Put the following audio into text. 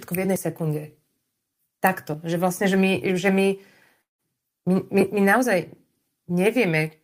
v jednej sekunde. Takto. Že vlastne, že my, že my, my, my, my naozaj nevieme,